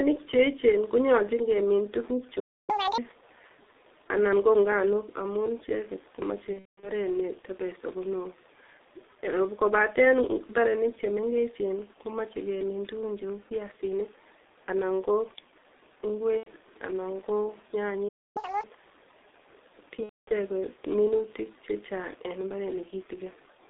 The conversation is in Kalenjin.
che echen ko nyololjin ke min tuguk che u bandek anan ko nganok amu icheket ko mache mbaret ne tebes ako neoo kobaten mbarenik che mengechen ko mache kemin tuguk che u fiasinik anan ko ngwek anan ko nyanyek amu tinyei icheke minutik che chang eng mbaret ne kitiken